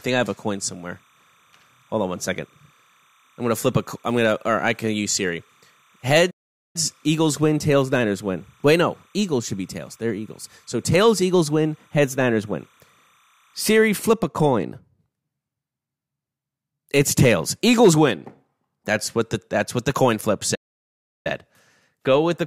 think I have a coin somewhere. Hold on one second. I'm gonna flip a. I'm gonna or I can use Siri. Heads, Eagles win, tails, Niners win. Wait, no, Eagles should be tails. They're Eagles. So tails, Eagles win, heads, Niners win. Siri, flip a coin. It's tails. Eagles win. That's what the that's what the coin flip said. Go with the